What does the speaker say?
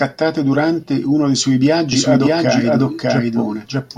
scattate durante uno dei suoi viaggi ad Hokkaidō, Giappone.